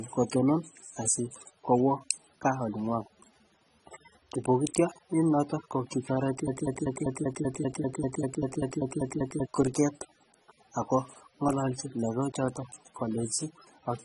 kotonon asigowoo kaa olingwoon, kipogityo noton kogitorti kurgeet ago ngolochi lagook choton kolenchi